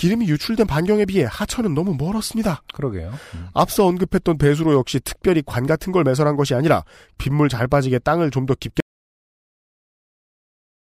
기름이 유출된 반경에 비해 하천은 너무 멀었습니다. 그러게요. 음. 앞서 언급했던 배수로 역시 특별히 관 같은 걸 매설한 것이 아니라 빗물 잘 빠지게 땅을 좀 더 깊게